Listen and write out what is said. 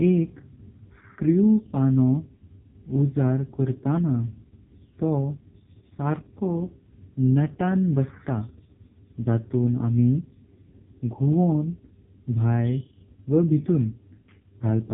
एक स्क्रू पानो उजार करताना तो सारको नातां बसता। जातून आमी घुनों भयर वाह बितून गाळपाक